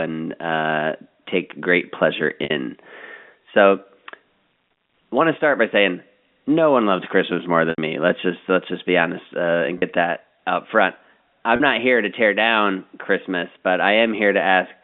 and uh, take great pleasure in. So, want to start by saying no one loves Christmas more than me. Let's just let's just be honest uh, and get that up front. I'm not here to tear down Christmas, but I am here to ask